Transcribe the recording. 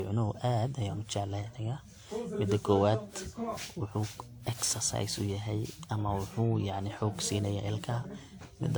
cunow aad ayan ujeclahay aniga, midha kowaad wuxu exercise uyahay ama wuxu xoog sinaya ilkaha mida